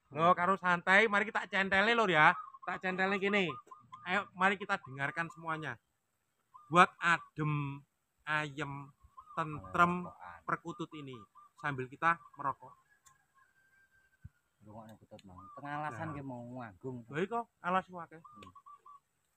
Oh. karo santai, mari kita centelnya loh ya. Tak centelnya gini. Ayo mari kita dengarkan semuanya. Buat adem, ayem, tentrem, oh, perkutut ini sambil kita merokok. mau. Tengah alasan ya. mau ngagung. Baik kok alas semua ke? Hmm.